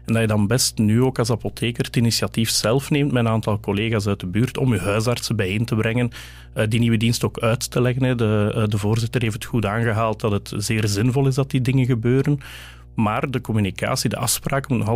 En dat je dan best nu ook als apotheker het initiatief zelf neemt met een aantal collega's uit de buurt om je huisartsen bijeen te brengen, eh, die nieuwe dienst ook uit te leggen. De, eh, de voorzitter heeft het goed aangehaald dat het zeer zinvol is dat die dingen gebeuren. Maar de communicatie, de afspraken moet nog